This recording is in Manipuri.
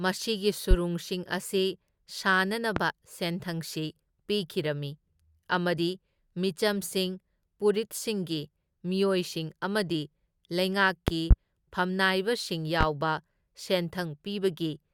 ꯃꯁꯤꯒꯤ ꯁꯨꯔꯨꯡꯁꯤꯡ ꯑꯁꯤ ꯁꯥꯅꯅꯕ ꯁꯦꯟꯊꯪꯁꯤ ꯄꯤꯈꯤꯔꯝꯃꯤ ꯑꯃꯗꯤ ꯃꯤꯆꯝꯁꯤꯡ, ꯄꯨꯔꯤꯠꯁꯤꯡꯒꯤ ꯃꯤꯑꯣꯏꯁꯤꯡ ꯑꯃꯗꯤ ꯂꯩꯉꯥꯛꯀꯤ ꯐꯝꯅꯥꯏꯕꯁꯤꯡ ꯌꯥꯎꯕ ꯁꯦꯟꯊꯪ ꯄꯤꯕꯒꯤ